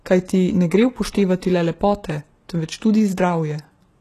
Kajti ne gre upoštevati le lepote, temveč tudi zdravje.